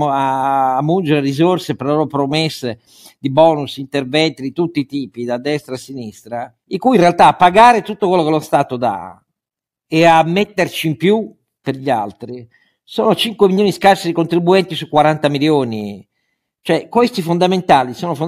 a, a mungere risorse per le loro promesse di bonus, interventi di tutti i tipi, da destra a sinistra, in cui in realtà a pagare tutto quello che lo Stato dà e a metterci in più per gli altri sono 5 milioni scarsi di contribuenti su 40 milioni. Cioè, questi fondamentali sono